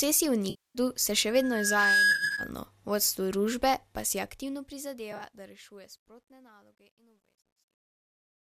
Procesi v Nigradu se še vedno izvajajo normalno, vodstvo družbe pa si aktivno prizadeva, da rešuje sprotne naloge in obveznosti.